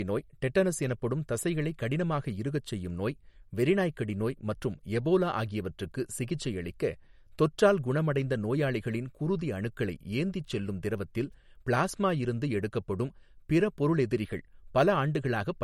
நோய், டெட்டனஸ் எனப்படும் தசைகளைக் கடினமாக இறுகச் செய்யும் நோய், வெறிநாய்க்கடி நோய் மற்றும் எபோலா ஆகியவற்றுக்கு சிகிச்சையளிக்க தொற்றால் குணமடைந்த நோயாளிகளின் குருதி அணுக்களை ஏந்திச் செல்லும் திரவத்தில் பிளாஸ்மா இருந்து எடுக்கப்படும் பிறபொருளெதிரிகள் பல ஆண்டுகளாகப்